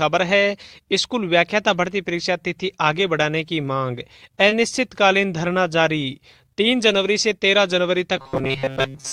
खबर है स्कूल व्याख्याता भर्ती परीक्षा तिथि आगे बढ़ाने की मांग अनिश्चितकालीन धरना जारी तीन जनवरी से तेरह जनवरी तक होनी है परीक्षा